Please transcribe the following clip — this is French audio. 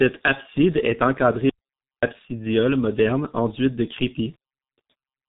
Cette abside est encadrée absidioles modernes enduites de crépi.